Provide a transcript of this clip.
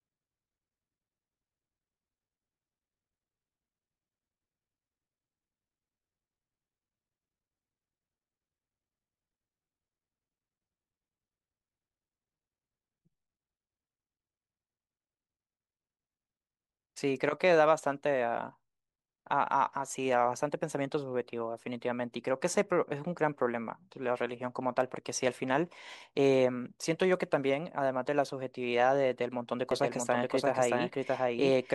Sí, creo que da bastante a, a, a- así, a bastante pensamiento subjetivo, definitivamente. Y creo que ese pro- es un gran problema de la religión como tal, porque sí, al final, eh, siento yo que también, además de la subjetividad de- del montón de cosas que están escritas ahí, eh,